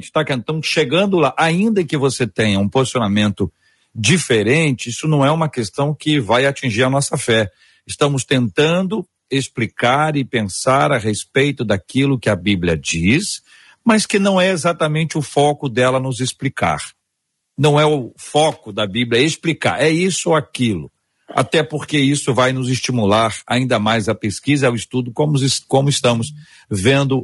tá quente. Então, chegando lá, ainda que você tenha um posicionamento diferente, isso não é uma questão que vai atingir a nossa fé. Estamos tentando explicar e pensar a respeito daquilo que a Bíblia diz, mas que não é exatamente o foco dela nos explicar não é o foco da Bíblia é explicar, é isso ou aquilo. Até porque isso vai nos estimular ainda mais a pesquisa, ao estudo, como, como estamos vendo